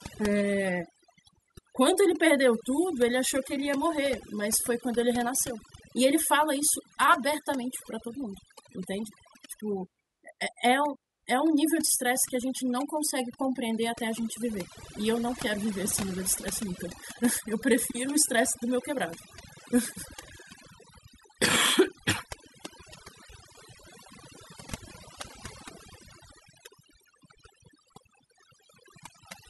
quando ele perdeu tudo, ele achou que ele ia morrer, mas foi quando ele renasceu. E ele fala isso abertamente pra todo mundo, entende? Tipo, é, é é um, é um nível de estresse que a gente não consegue compreender até a gente viver. E eu não quero viver esse nível de estresse nunca. Eu prefiro o estresse do meu quebrado.